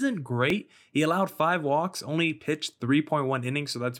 isn't great. He allowed five walks, only pitched 3.1 innings, so that's